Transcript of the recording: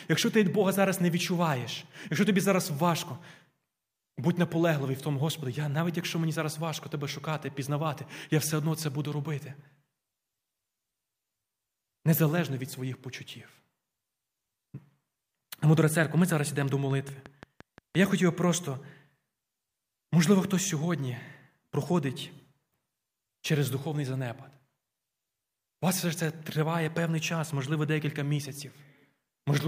Якщо ти від Бога зараз не відчуваєш, якщо тобі зараз важко, будь наполегливий в тому, Господи, я навіть якщо мені зараз важко тебе шукати, пізнавати, я все одно це буду робити. Незалежно від своїх почуттів. Мудра церква, ми зараз йдемо до молитви. Я хотів просто, можливо, хтось сьогодні проходить через духовний занепад. У вас все це триває певний час, можливо, декілька місяців, можливо,